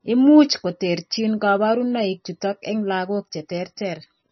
Imuch koterchin kaborunoik chutok eng' lagok cheterter